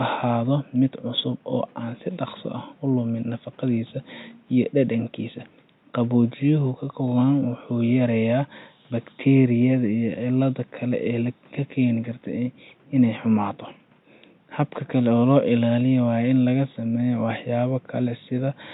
ahaado mid cusub oo aan si dhaqso leh u lumin nafaqadiisa iyo dhadhankiisa. Qaboojiyaha ku habboon wuxuu yareeyaa bakteeriyada iyo cilladaha kale ee keeni kara inay xumaato. Hab kale oo loo ilaaliyo waa in laga sameeyo waxyaabo kale sida